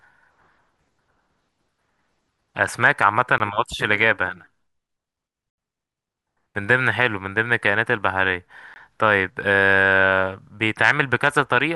اسماك عامه انا ما قلتش الاجابه هنا من ضمن حلو من ضمن الكائنات البحريه طيب آه بيتعمل بكذا طريقة